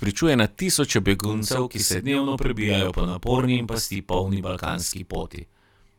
izpričuje na tisoče beguncev, ki se dnevno prebijajo po naporni in pasti polni balkanski poti.